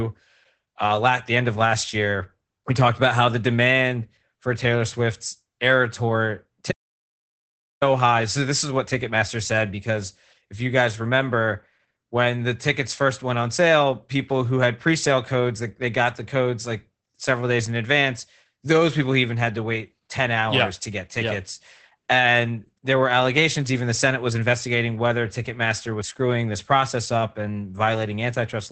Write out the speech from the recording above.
uh, at the end of last year we talked about how the demand for taylor swift's era tour so high so this is what ticketmaster said because if you guys remember when the tickets first went on sale people who had pre-sale codes like they got the codes like several days in advance those people even had to wait 10 hours yeah. to get tickets yeah and there were allegations, even the Senate was investigating whether Ticketmaster was screwing this process up and violating antitrust